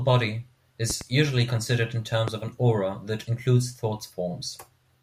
body is usually considered in terms of an aura that includes thoughtforms.